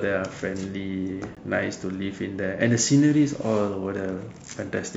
are friendly nice to live in there and the scenery is all over there fantastic